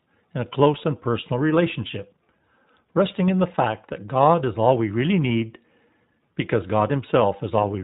in a close and personal relationship, resting in the fact that God is all we really need because God Himself is all we